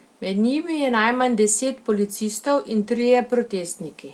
Med njimi je najmanj deset policistov in trije protestniki.